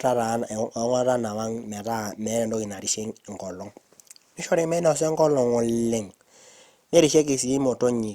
meeta metiii entoki narishie eng'olong neishori menosa eng'olong oleng, nerishieki sii ilmotonyi